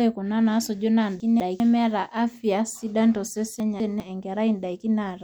kuna naasuju naa indaiki nemeeta afya sidai tosesen enenya enkerai, indaiki naata